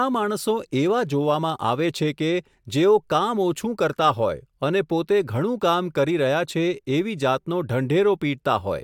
માણસો એવા જોવામાં આવે છે કે, જેઓ કામ ઓછું કરતા હોય, અને પોતે ઘણું કામ કરી રહ્યા છે, એવી જાતનો ઢંઢેરો પીટતા હોય.